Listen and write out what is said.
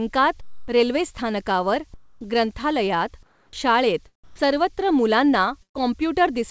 बँकांत, रेल्वेस्थानकावर, ग्रंथालयात, शाळेत सर्वत्र मुलांना कॉम्प्युटर